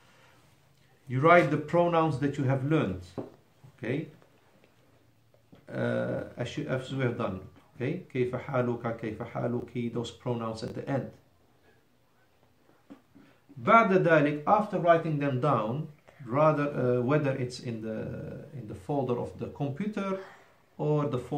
You write the pronouns that you have learned. Okay. Uh, as, you, as we have done. Okay. كيف حالك, كيف حالك, those pronouns at the end the ذلك after writing them down rather uh, whether it's in the in the folder of the computer or the